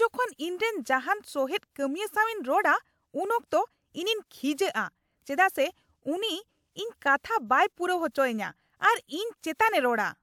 ᱡᱚᱠᱷᱚᱱ ᱤᱧᱨᱮᱱ ᱡᱟᱦᱟᱱ ᱥᱚᱦᱮᱫ ᱠᱟᱹᱢᱤᱣᱟ ᱥᱟᱶᱤᱧ ᱨᱚᱲᱟ ᱩᱱ ᱚᱠᱛᱚ ᱤᱧᱤᱧ ᱠᱷᱤᱡᱟᱹᱼᱟ ᱪᱮᱫᱟᱜ ᱥᱮ ᱩᱱᱤ ᱤᱧ ᱠᱟᱛᱷᱟ ᱵᱟᱭ ᱯᱩᱨᱟᱹᱣ ᱚᱪᱚ ᱟᱹᱧᱟᱹ ᱟᱨ ᱤᱧ ᱪᱮᱛᱟᱱᱮ ᱨᱚᱲᱟ ᱾